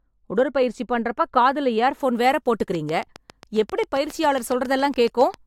உடற்பயிற்சி பண்றப்ப காதுல இயர்போன் வேற போட்டுக்கறீங்க, எப்படி பயிற்சியாளர் சொல்றதெல்லாம் கேட்கும்?